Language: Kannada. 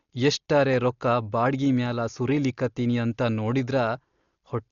ಎಷ್ಟರೇ ರೊಕ್ಕಾ ಬಾಡ್ಗಿ ಮ್ಯಾಲ ಸುರೀಲಿಕತ್ತೀನಿ ಅಂತ ನೋಡಿದ್ರ